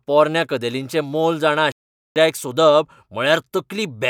पोरन्या कदेलींचें मोल जाणां गिरायक सोदप म्हळ्यार तकली